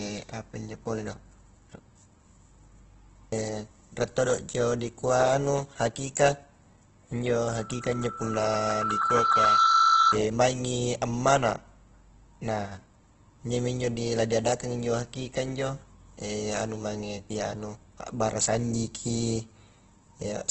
apanjo pole do rie todo njo dikua anu hakikah, injo hakikah injo punna dikua-kua maingi ammana, nah injomi injo di la diadakan injo hakikah injo, anu mange dianu a barasanjiki,